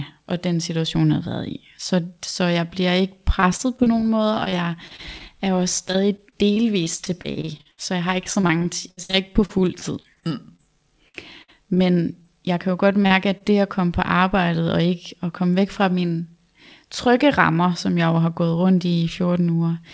og den situation, jeg har været i. Så, så jeg bliver ikke presset på nogen måde, og jeg er jo stadig delvist tilbage. Så jeg har ikke så mange, altså jeg er ikke på fuld tid. Mm. Men jeg kan jo godt mærke, at det at komme på arbejdet og ikke at komme væk fra min trygge rammer, som jeg jo har gået rundt i 14 uger,